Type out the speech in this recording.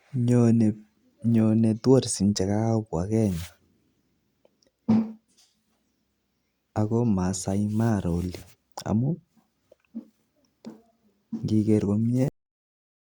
Nyonei bik chenyikokertoi eng Kenya akomii Masai imara amu